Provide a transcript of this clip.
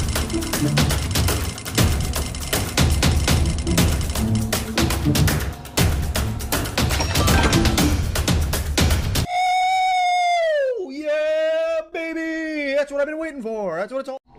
That's what I've been waiting for. That's what it's all.